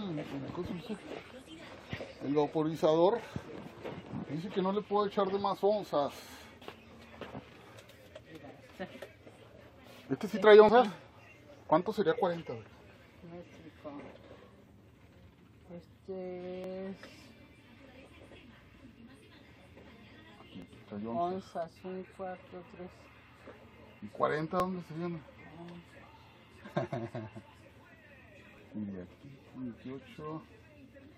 el, el, el vaporizador. Dice que no le puedo echar de más onzas. ¿Este sí trae onzas? ¿Cuánto sería 40? Este es... Aquí, trae onzas. Onzas, un ¿Y 40 dónde 11. y aquí 28...